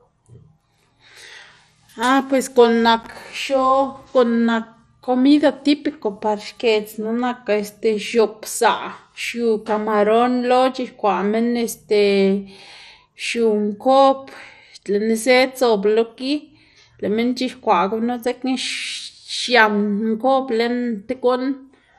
ah pues guꞌn nak x̱oꞌb guꞌn nak comida típico par xkiedznu nak este x̱oꞌb pzaꞌ xiu kamaron lo c̲h̲uxkwaꞌ minn este xiu nkob, lëꞌ niszed zobla lo gi lëꞌ minn c̲h̲ixkwaꞌ gunu dzekna xian nkob lën ti guꞌn